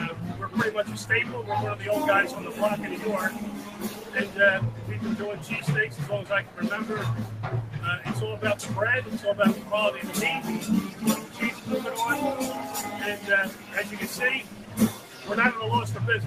we're pretty much a staple. We're one of the old guys on the block in New York. And uh, we've been doing cheesesteaks as long as I can remember quality of the meat, moving on. And uh, as you can see, we're not at a loss for